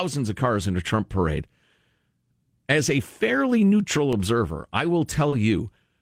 thousands of cars in a Trump parade. As a fairly neutral observer, I will tell you